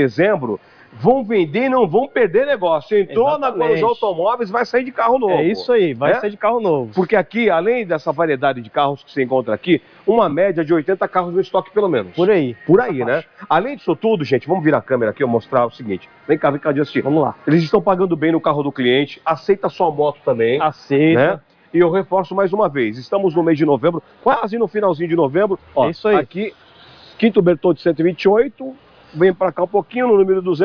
dezembro, vão vender e não vão perder negócio. Entrou Exatamente. na Guarujá Automóveis, vai sair de carro novo. É isso aí, vai né? sair de carro novo. Porque aqui, além dessa variedade de carros que você encontra aqui, uma média de 80 carros no estoque, pelo menos. Por aí. Por aí, né? Faixa. Além disso tudo, gente, vamos virar a câmera aqui e mostrar o seguinte. Vem cá, vem cá, Justin. Vamos lá. Eles estão pagando bem no carro do cliente, aceita a sua moto também. Né? Aceita. Né? E eu reforço mais uma vez, estamos no mês de novembro, quase no finalzinho de novembro. Ó, é isso aí. Aqui, Quinto de 128, vem para cá um pouquinho, no número 200